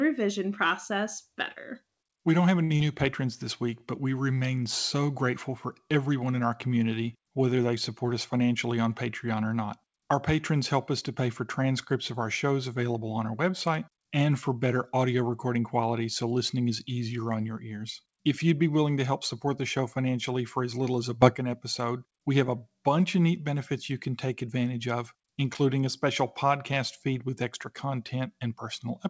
revision process better. We don't have any new patrons this week, but we remain so grateful for everyone in our community, whether they support us financially on Patreon or not. Our patrons help us to pay for transcripts of our shows available on our website and for better audio recording quality so listening is easier on your ears. If you'd be willing to help support the show financially for as little as a buck an episode, we have a bunch of neat benefits you can take advantage of, including a special podcast feed with extra content and personal